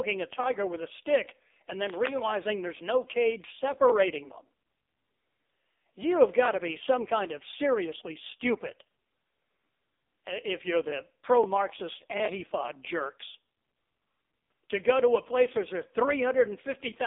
poking a tiger with a stick and then realizing there's no cage separating them. You have got to be some kind of seriously stupid uh, if you're the pro Marxist Antifa jerks to go to a place where there's 350,000